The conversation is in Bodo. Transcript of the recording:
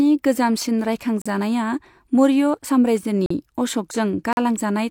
गोजामसिन रायखांजानाया मौर्य साम्रायजोनि अश'कजों गालांजानाय